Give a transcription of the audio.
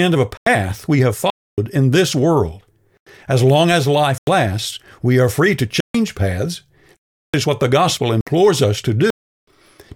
end of a path we have followed in this world. As long as life lasts, we are free to change paths, is what the gospel implores us to do.